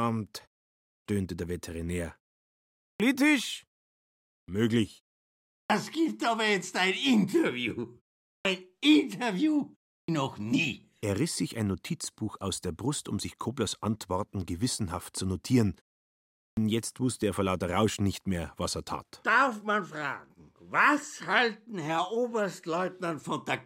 stöhnte der Veterinär. Politisch? Möglich. Das gibt aber jetzt ein Interview. Ein Interview noch nie. Er riss sich ein Notizbuch aus der Brust, um sich Koblers Antworten gewissenhaft zu notieren, denn jetzt wusste er vor lauter Rausch nicht mehr, was er tat. Darf man fragen, was halten Herr Oberstleutnant von der